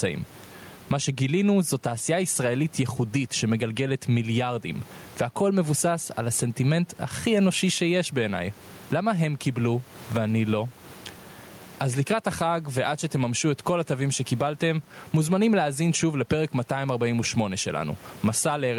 מה שגילינו זו תעשייה ישראלית ייחודית שמגלגלת מיליארדים, והכל מבוסס על הסנטימנט הכי אנושי שיש בעיניי. למה הם קיבלו ואני לא? אז לקראת החג, ועד שתממשו את כל התווים שקיבלתם, מוזמנים להאזין שוב לפרק 248 שלנו, מסע לארץ